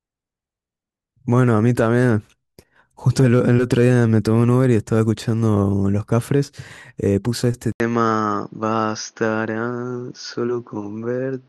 Bueno, a mí también Justo el, el otro día me tomé un Uber y estaba escuchando Los Cafres. eh, puso este tema, bastará solo con verte.